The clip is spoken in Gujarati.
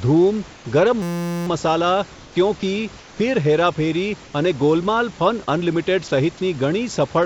ધૂમ, ગરમ મસાલા, ક્યોં કી, ફિર હેરા ફેરી અને ગોલમાલ ફન અનલિમિટેડ સહિતની ઘણી સફળ